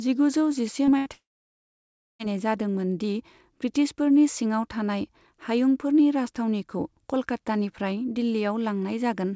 जिगुजौ जिसे माइथायाव फोरमायनाय जादोंमोन दि ब्रिटिशफोरनि सिङाव थानाय हायुंफोरनि राजथावनिखौ क'लकात्तानिफ्राय दिल्लीयाव लांनाय जागोन